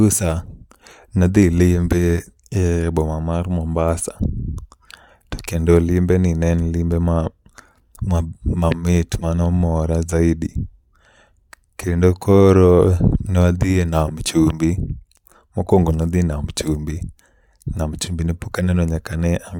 rusa nadhi limbe e boma mar Mumbasa, to kendo limbe ni ne en limbe ma ma mamit manomora zaidi. Kendo koro ne wadhie Nam Chumbi, mokwongo nadhi Nam Chumbi. Nam Chumbi ne pok aneno nyaka ne